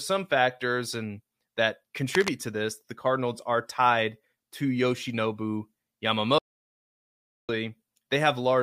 some factors and that contribute to this. The Cardinals are tied to Yoshinobu Yamamoto. Firstly, they have Lars